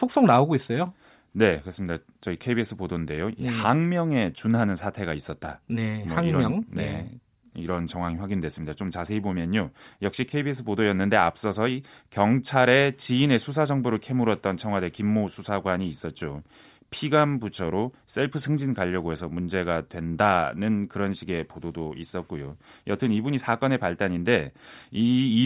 속속 나오고 있어요. 네, 그렇습니다. 저희 KBS 보도인데요. 네. 항명에 준하는 사태가 있었다. 네, 뭐 항명. 이런, 네. 네. 이런 정황이 확인됐습니다. 좀 자세히 보면요. 역시 KBS 보도였는데 앞서서 이 경찰의 지인의 수사 정보를 캐물었던 청와대 김모 수사관이 있었죠. 피감 부처로 셀프 승진 가려고 해서 문제가 된다는 그런 식의 보도도 있었고요. 여튼 이분이 사건의 발단인데 이